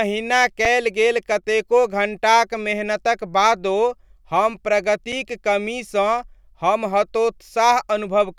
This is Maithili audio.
महीना कएल गेल कतेको घन्टाक मेहनतक बादो हम प्रगतिक कमीसँ हम हतोत्साह अनुभव